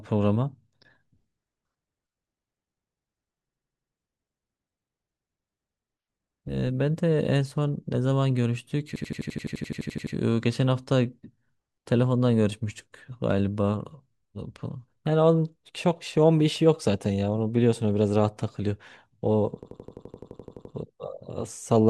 programa. E, ben de en son ne zaman görüştük? E, geçen hafta Telefondan görüşmüştük galiba. Yani onun çok şey, onun bir işi yok zaten ya. Onu biliyorsun o biraz rahat takılıyor. O a- sallar